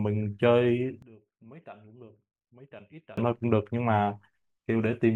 mình chơi được mấy trận cũng được, mấy trận ít trận thôi cũng được nhưng mà kiểu để tìm